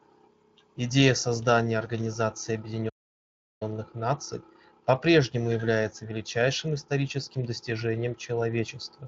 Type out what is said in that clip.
Идея создания Организации Объединенных Наций по-прежнему является величайшим историческим достижением человечества.